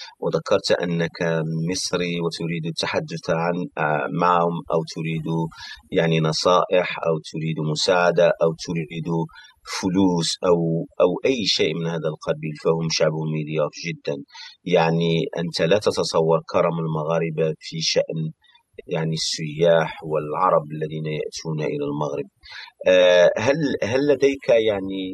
وذكرت أنك مصري وتريد التحدث عن آه، معهم أو تريد يعني نصائح أو تريد مساعدة أو تريد فلوس أو أو أي شيء من هذا القبيل فهم شعب مضياف جدا يعني أنت لا تتصور كرم المغاربة في شأن يعني السياح والعرب الذين يأتون إلى المغرب آه، هل هل لديك يعني